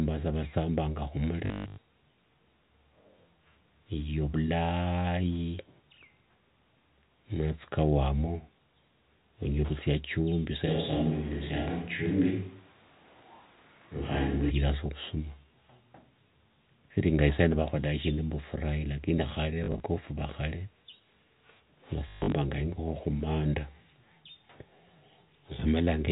sa vasanga khumuriro yiya vulaaiii, ni mathi kawaimo onyukhirisia ichumbi ni khandi murira saa vusuma, rero isaino vakholang mbu furai lakini khare vakofu vakhare vasambanga ingokho khumanda yamalanga